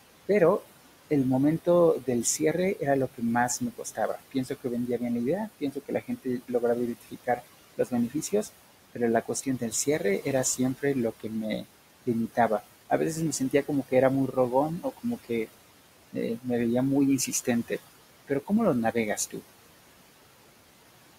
pero el momento del cierre era lo que más me costaba. Pienso que vendía bien la idea, pienso que la gente lograba identificar los beneficios, pero la cuestión del cierre era siempre lo que me limitaba. A veces me sentía como que era muy rogón o como que eh, me veía muy insistente. Pero ¿cómo lo navegas tú?